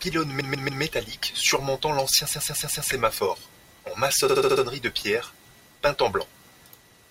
pylône métallique surmontant l'ancien sémaphore, en maçonnerie de pierre, peinte en blanc.